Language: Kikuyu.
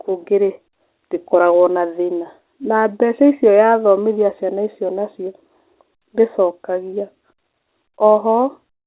kũngĩ-rĩ, ndĩkoragwo na thĩna. Na, mbeca icio yathomithia ciana icio nacio ndĩcokagia. Oho,